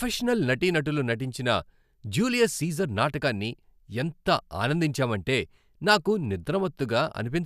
professional నటీనటులు నటించిన Julius Caesar నాటకాన్ని ఎంత ఆనందించామంటే నాకు నిద్రమత్తుగా